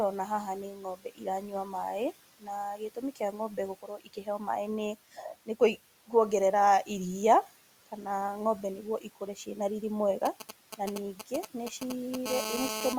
ndĩrona haha nĩ ng'ombe iranyua maaĩ, na gĩtũmi kĩa ng'ombe gũkorwo ikĩheo maaĩ nĩ kũongerera iria, kana ng'ombe nĩguo ikũre ciĩna riri mwega, na ningĩ, nĩ citũmaga